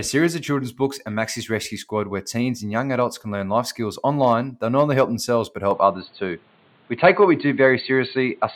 a series of children's books and Maxi's Rescue Squad where teens and young adults can learn life skills online They'll not only help themselves but help others too. We take what we do very seriously,